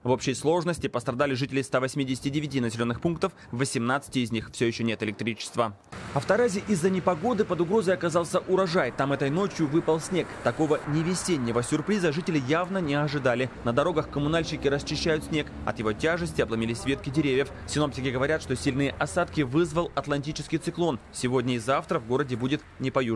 В общей сложности пострадали жители 189 населенных пунктов, 18 из них все еще нет электричества. А в Таразе из-за непогоды под угрозой оказался урожай. Там этой ночью выпал снег. Такого невесеннего сюрприза жители явно не ожидали. На дорогах коммунальщики расчищают снег. От его тяжести обломились ветки деревьев. Синоптики говорят, что сильные осадки вызвал атлантический циклон. Сегодня и завтра в городе будет не по-южному